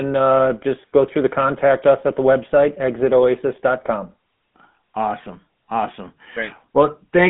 uh, just go through the contact us at the website, exitoasis.com. Awesome. Awesome. Great. Well, thanks